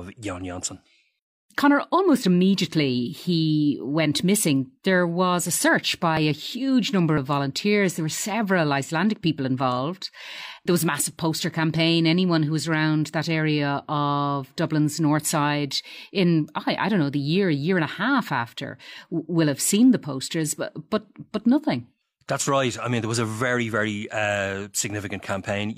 Jon Jonsson. Conor, almost immediately he went missing. There was a search by a huge number of volunteers. There were several Icelandic people involved. There was a massive poster campaign. Anyone who was around that area of Dublin's north side in, I, I don't know, the year, a year and a half after will have seen the posters, but, but, but nothing. That's right. I mean, there was a very, very uh, significant campaign.